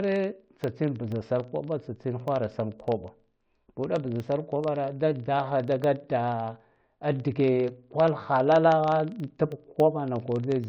ware tsatsin bzasar koɓa kuma tsatsin hwara sar koɓa uɗa bza sar koɓa ra dadaha da gata dige kwal halalalaha an tab koɓa na kwarude